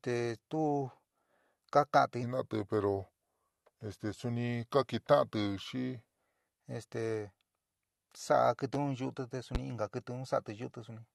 este tu kaka'ant jina'atɨ pero esté suni kaketa'anti xi esté sa'a kɨtɨ un yu'utɨ te suni inka kɨtɨ un sa'ati yuutɨ suni.